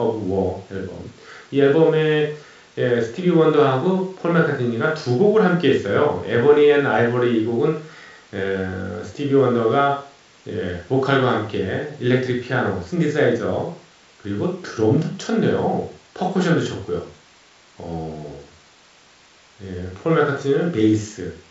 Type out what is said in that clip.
오브 워 앨범 이 앨범에 예, 스티비 원더하고 폴 맥카트니가 두 곡을 함께 했어요. 에버니 앤 아이보리 이 곡은 에, 스티비 원더가 예, 보컬과 함께 일렉트릭 피아노, 신디사이저, 그리고 드럼도 쳤네요. 퍼커션도 쳤고요. 어, 예, 폴 맥카트니는 베이스,